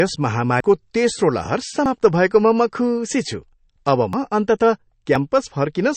यस महामारीको तेस्रो लहर समाप्त भएकोमा म खुसी छु। अब म अन्ततः क्याम्पस फर्किन